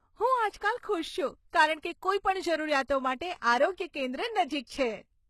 હું આજકાલ ખુશ છું કારણ કે કોઈપણ જરૂરિયાતો માટે આરોગ્ય કેન્દ્ર નજીક છે.